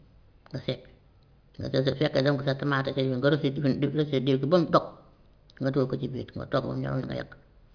nga seppi, nga su fekkee jamb sa tamaate sa ñoom nga rosi diwlin di rosee diw gi ba mu dog nga dugal ko ci biir nga togg mu ñor nga yekk.